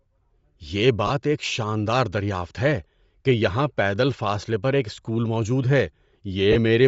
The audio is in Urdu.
"یہ بات ایک شاندار دریافت ہے کہ یہاں پیدل فاصلے پر ایک اسکول موجود ہے، یہ میرے